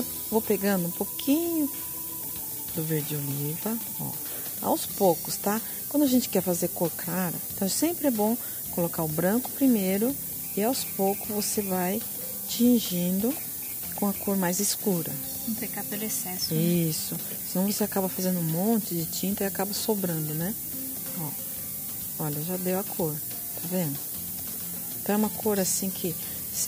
eu vou pegando um pouquinho do verde oliva, ó aos poucos, tá? Quando a gente quer fazer cor clara, então sempre é bom colocar o branco primeiro e aos poucos você vai tingindo com a cor mais escura. Não pecar pelo excesso. Né? Isso. Senão você acaba fazendo um monte de tinta e acaba sobrando, né? Ó, olha, já deu a cor, tá vendo? Então é uma cor assim que